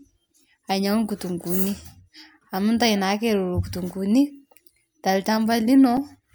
ainyang'u kitunguuni amuu entayu naake Nena kitunguuni tolchamba lino